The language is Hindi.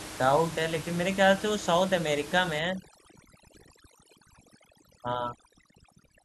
डाउट है लेकिन मेरे ख्याल से वो साउथ अमेरिका में है हाँ